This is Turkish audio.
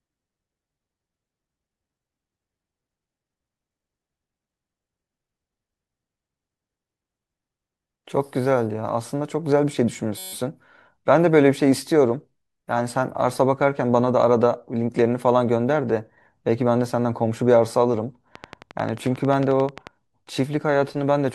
Çok güzel ya. Aslında çok güzel bir şey düşünmüşsün. Ben de böyle bir şey istiyorum. Yani sen arsa bakarken bana da arada linklerini falan gönder de belki ben de senden komşu bir arsa alırım. Yani çünkü ben de o çiftlik hayatını ben de